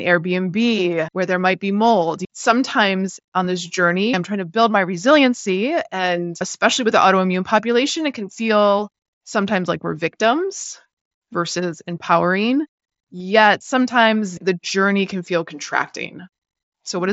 Airbnb where there might be mold. Sometimes on this journey, I'm trying to build my resiliency. And especially with the autoimmune population, it can feel sometimes like we're victims versus empowering. Yet sometimes the journey can feel contracting. So, what does